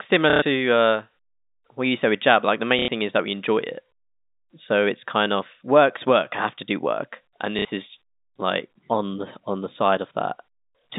similar to uh, what you said with Jab. Like, the main thing is that we enjoy it. So it's kind of work's work. I have to do work, and this is like on the, on the side of that. To